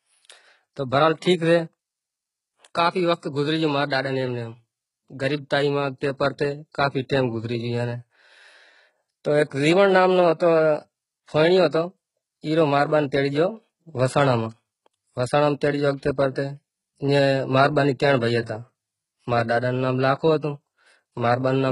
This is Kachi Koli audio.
ٹھیک سے کافی وقت گزری گیو مارا ڈاڈا نے ایم نے ایم۔ غریبتائی ما تے پرتے کافی ٹائم گزری گیو اینے۔ تو ایک زیون نام نو ہتو ،پھونڑی ہتو، ای رو ماربن تینڑی جو، وسانا ما۔ وسانا ما تیڑ جو اڑتے پڑتے مار بئین تن بھائی ہتا۔ مارا ڈاڈا نو نام لاکھو ہتو۔ مارا بن نو نام